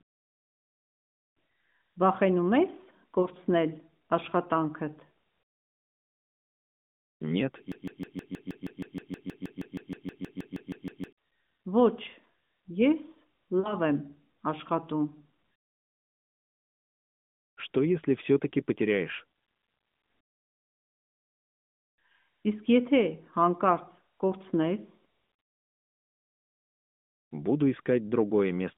Վախենում ես կորցնել Нет, я Ոչ, ես լավ եմ Что если все-таки потеряешь? Իսկ եթե հանկարծ կորցնես, Буду искать другое место